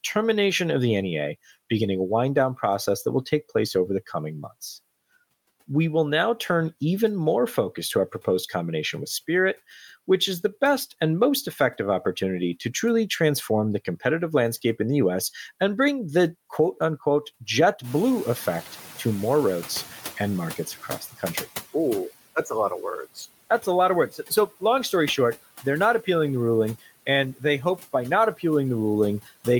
termination of the NEA, beginning a wind down process that will take place over the coming months. We will now turn even more focus to our proposed combination with Spirit, which is the best and most effective opportunity to truly transform the competitive landscape in the US and bring the quote unquote JetBlue effect to more routes and markets across the country. Oh, that's a lot of words. That's a lot of words. So, long story short, they're not appealing the ruling, and they hope by not appealing the ruling, they